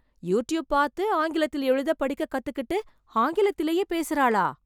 YouTube பார்த்து ஆங்கிலத்தில் எழுத, படிக்க கத்துக்கிட்டு, ஆங்கிலத்திலேயே பேசறாளா...